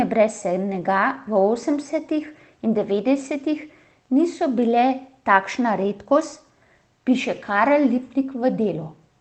brez snega v osemdesetih in devetdesetih niso bile takšna redkost, piše Karel Lipnik v Delu.